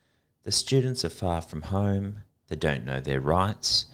The students are far from home, they don't know their rights,